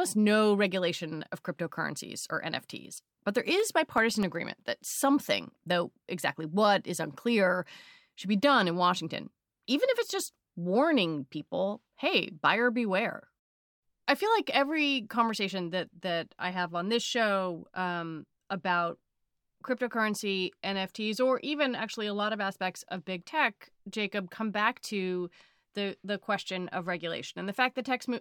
almost no regulation of cryptocurrencies or NFTs, but there is bipartisan agreement that something, though exactly what is unclear, should be done in Washington, even if it's just warning people, hey, buyer beware. I feel like every conversation that that I have on this show um, about cryptocurrency, NFTs, or even actually a lot of aspects of big tech, Jacob, come back to the the question of regulation and the fact that tech,